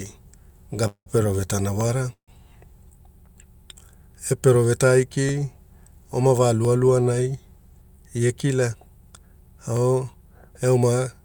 ga perovetana wara, e peroveta aiki oma va lualuanai ie kila oh eoma